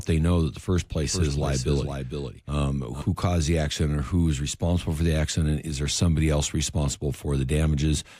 they know that the first place is liability. Um, who caused the accident or who is responsible for the accident? Is there somebody else responsible for the damages,